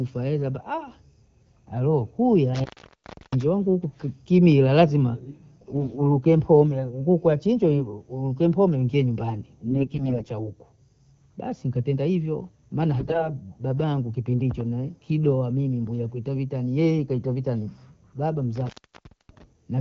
kufa ezaba hayoo kuya ya nguku, kimbia lazima uruke mponyo nguku achinjwe uruke mponyo uingie nyumbani ne kimila chahuku, basi nikapenda hivyo maana hata baba angu kipindi hicho mie kidoha mimi ndye kuitawita myee kaita vita bado mzaa na